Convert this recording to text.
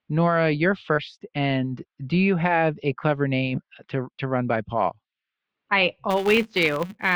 Nora, you're first. And do you have a clever name to, to run by Paul? I always do, uh,